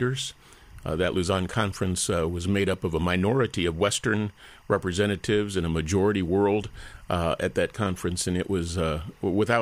leaders. Uh, that Lausanne conference uh, was made up of a minority of Western representatives and a majority world uh, at that conference, and it was uh, without